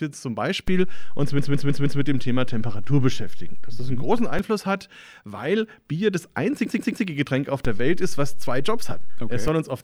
wir jetzt zum Beispiel uns mit dem Thema Temperatur beschäftigen. Dass das einen mhm. großen Einfluss hat, weil Bier das einzige Getränk auf der Welt ist, was zwei Jobs hat. Okay. Es soll uns auf